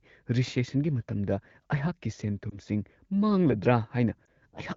ꯔꯤꯁꯦꯁꯟꯒꯤ ꯃꯇꯝꯗ ꯑꯩꯍꯥꯛꯀꯤ ꯁꯦꯟ-ꯊꯨꯝꯁꯤꯡ ꯃꯥꯡꯂꯗ꯭ꯔꯥ ꯍꯥꯏꯅ ꯑꯩꯍꯥꯛꯅ